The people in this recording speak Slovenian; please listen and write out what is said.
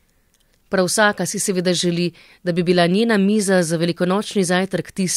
Prav vsaka si seveda želi, da bi bila njena miza za velikonočni zajtrk